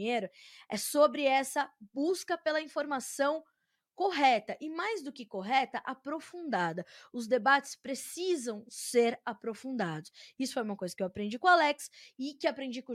Dinheiro, é sobre essa essa busca pela informação correta e mais do que correta, aprofundada. Os debates precisam ser aprofundados. Isso foi uma coisa que eu aprendi com o Alex e que aprendi com o